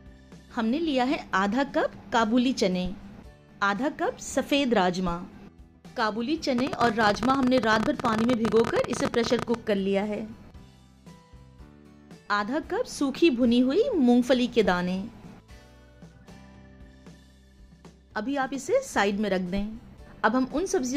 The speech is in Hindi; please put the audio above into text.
हमने लिया है आधा कप काबुली चने आधा कप सफ़ेद राजमा काबुली चने और राजमा हमने रात भर पानी में भिगोकर इसे प्रेशर कुक कर लिया है आधा कप सूखी भुनी हुई मूंगफली के दाने अभी आप इसे साइड में रख दें अब हम उन सब्जियों